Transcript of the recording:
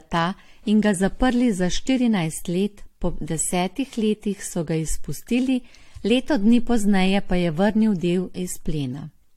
zlata in ga zaprli za štirinajst let, po desetih letih so ga izpustili, leto dni pozneje pa je vrnil del izplena.